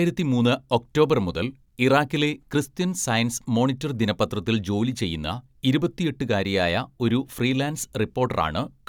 രണ്ടായിരത്തിമൂന്ന് October മുതൽ, ഇറാഖിലെ Christian Science Monitor ദിനപത്രത്തിൽ ജോലി ചെയ്യുന്ന, ഇരുപത്തിയെട്ടുകാരിയായ ഒരു ഫ്രീലാൻസ് റിപ്പോർട്ടറാണ്